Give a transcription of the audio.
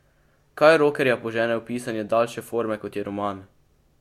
Kaj rokerja požene v pisanje daljše forme kot je roman?